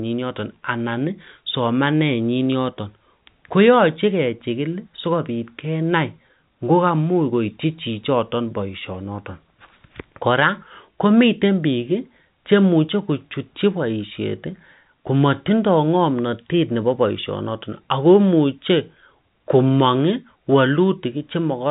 yoton anan somanenyi yoton koyoche kechigil sikobit kenai ingomuche koyai boisioniton kora komiten biik chemuche kochutyi boisiet komotinye ngomnotet nebo boisionoton ako imuchel komong walutik che